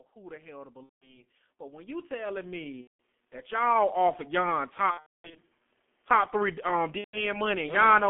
who the hell to believe. But when you telling me that y'all offered Yon top three, top three um DN money, and mm. Yon don't